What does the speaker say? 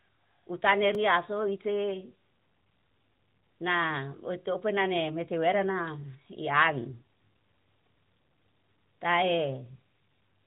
utani ria ahsoe ise na otopenane mese wera na ian. Tae